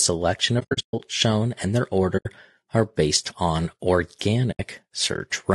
selection of results shown and their order are based on organic search